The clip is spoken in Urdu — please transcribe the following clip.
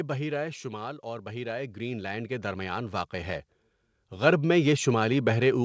بحیرہ شمال اور بحیرہ گرین لینڈ کے درمیان واقع ہےغرب میں یہ شمالی بحر